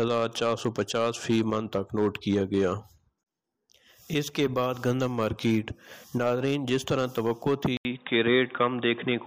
हज़ार चार सौ पचास फ़ी मन तक नोट किया गया इसके बाद गंदम मार्केट नाजरीन जिस तरह तो थी कि रेट कम देखने